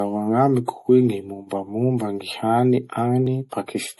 agnamiko hoe gny mombamomba gny hany agny Pakistan?